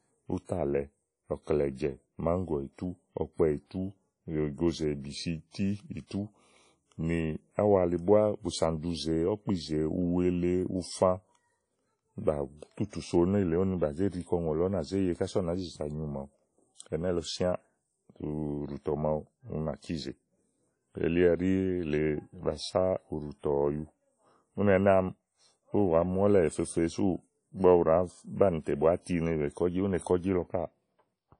útàlɛ ɔkpɛìtú, ɔklɛ̀jɛ, màáŋgɔ̀ìtú, ìgozè bìsìtí ìtú nì áwa le búá bùsànduzè, ɔ̀kpìzè, uwele, ufã, bàá tutú so nélèe úni bà zé ɖi kɔùŋò lɔ ú nàzé yè, kása ú nàá zi zàa nyu màawu ɛnɛ́lɔ síã ùɖùtɔ màawu, ú nàcízèe elí ɛɖí èle ba sá ùɖùtɔ ɔ̀yu. úni ɛnɛ́ àámi ówó wàá mu ɔ̀lɛ ìfefe súù ígbɔ bu ɖàá banìi bù wàá tini bèe fè èkɔ̀ jí úni èkɔ̀jì lɔ káà.